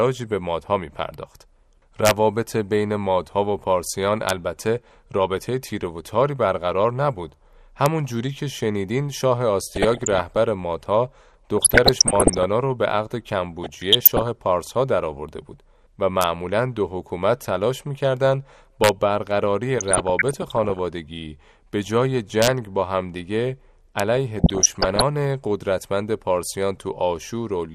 به مادها می پرداخت. روابط بین مادها و پارسیان البته رابطه تیره و تاری برقرار نبود. همون جوری که شنیدین شاه آستیاگ رهبر مادها دخترش ماندانا رو به عقد کمبوجیه شاه پارسها درآورده بود و معمولا دو حکومت تلاش میکردند با برقراری روابط خانوادگی به جای جنگ با همدیگه علیه دشمنان قدرتمند پارسیان تو آشور و